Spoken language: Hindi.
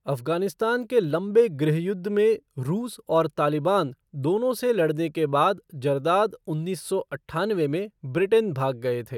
अफ़गानिस्तान के लंबे गृहयुद्ध में रूस और तालिबान दोनों से लड़ने के बाद जरदाद उन्नीस सौ अट्ठानवे में ब्रिटेन भाग गए थे।